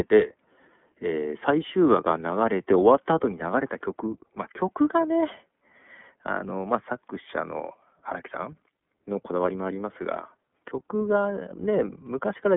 て、えー、最終話が流れて終わった後に流れた曲まあ曲がねあのまあ作者の荒木さんのこだわりもありますが曲がね昔から